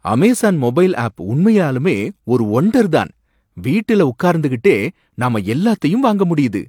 Amazon mobile app உண்மையாலுமே ஒரு wonder தான்! வீட்டில உட்கார்ந்துகிட்டே நாம எல்லாத்தையும் வாங்க முடியுது.